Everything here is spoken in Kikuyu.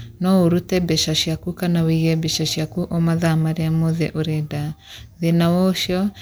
no ũrute mbeca ciaku kana wĩige mbeca ciaku o mathaa marĩa mothe ũrenda thĩna wocio